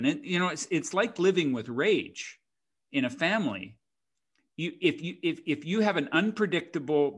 And you know, it's it's like living with rage in a family. You if you if if you have an unpredictable